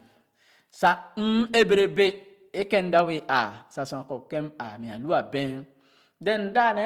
sa m ɛbɛrɛ bɛ e kèn m da wɛɛ āā sa sua kɔ kèn m āā mɛ a lu a bean then m dap nee